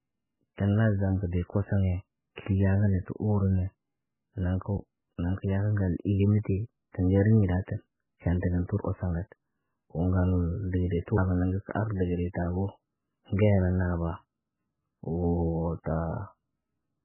tə lazam kə de kosoɲe. Kiyaa gə ne tu uuru ne naŋg kow, naŋg kiya na ŋgal ilim niti, tə nder ɲidaata, ʃan dadan tur oso ŋgaata. Woo ŋgal degetur naaba naŋgata arda gede tabo ŋgere naaba. Woo ta